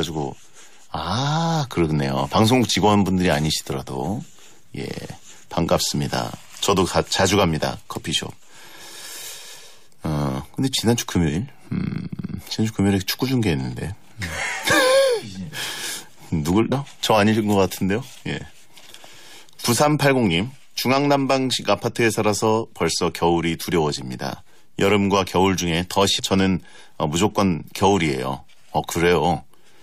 그래가지고 아 그러네요. 방송국 직원분들이 아니시더라도 예 반갑습니다. 저도 가, 자주 갑니다. 커피숍. 어, 근데 지난주 금요일, 음, 지난주 금요일에 축구 중계했는데. 음. 누굴, 거죠? 저 아닌 것 같은데요? 예. 9380님, 중앙난방식 아파트에 살아서 벌써 겨울이 두려워집니다. 여름과 겨울 중에 더 싫은 저는 어, 무조건 겨울이에요. 어, 그래요.